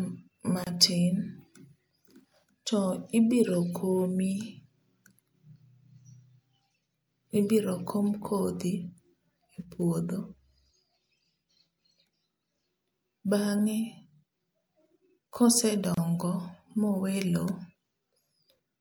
matin to ibiro komi ibiro kom kodhi e puodho bang'e kosedongo mowe lowo